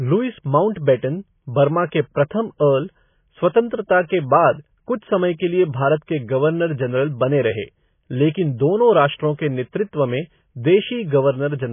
Lewis Mountbatten, Burma के प्रथम earl स्वतंत्रता के बाद कुछ समय के लिए भारत के गवर्नर जनरल बने रहे, लेकिन दोनों राष्ट्रों के नेतृत्व में देशी गवर्नर